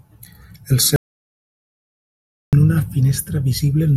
Els en una finestra visible